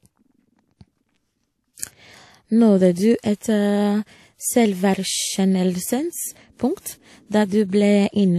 - Nådde du et selverkjennelsens punkt da du ble